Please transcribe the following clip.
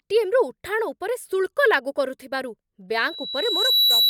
ATM. ରୁ ଉଠାଣ ଉପରେ ଶୁଳ୍କ ଲାଗୁ କରୁଥିବାରୁ ବ୍ୟାଙ୍କ ଉପରେ ମୋର